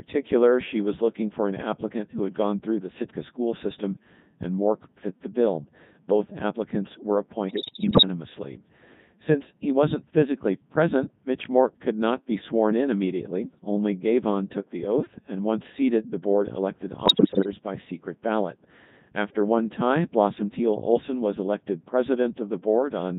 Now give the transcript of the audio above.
particular, she was looking for an applicant who had gone through the Sitka school system, and Mork fit the bill. Both applicants were appointed unanimously. Since he wasn't physically present, Mitch Mork could not be sworn in immediately. Only Guevin took the oath, and once seated, the board elected officers by secret ballot. After one tie, Blossom Teal Olson was elected president of the board on